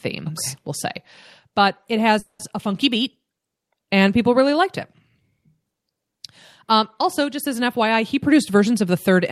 themes, okay. we'll say. But it has a funky beat, and people really liked it. Um, also, just as an FYI, he produced versions of the third